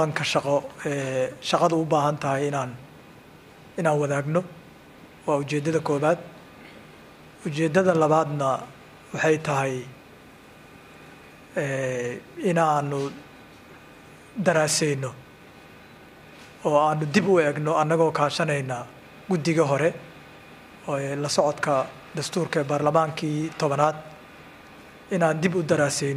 dhaqanka shaqo ee shaqada u baahan tahay inaan inaan wadaagno waa ujeeddada koowaad ujeeddada labaadna waxay tahay inaanu daraaseyno oo aanu dib u eegno annagoo kaashanayna guddiga hore la socodka dastuurka ee baarlamaankii tobanaad inaan dib u daraaseyno